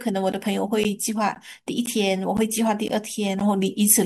可能我的朋友会计划第一天，我会计划第二天，然后你以此